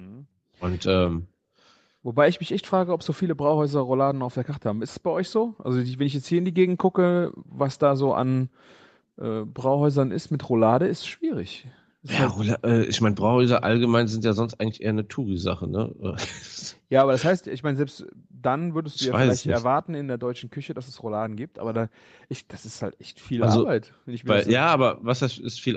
Mhm. Und ähm, Wobei ich mich echt frage, ob so viele Brauhäuser Rouladen auf der Karte haben. Ist es bei euch so? Also wenn ich jetzt hier in die Gegend gucke, was da so an äh, Brauhäusern ist mit Roulade, ist schwierig. Ist ja, halt Roula äh, ich meine, Brauhäuser allgemein sind ja sonst eigentlich eher eine Touri-Sache, ne? Ja, aber das heißt, ich meine, selbst dann würdest du ich ja vielleicht erwarten in der deutschen Küche, dass es Rouladen gibt, aber da, ich, das ist halt echt viel also, Arbeit. Bei, ja, aber was heißt, ist viel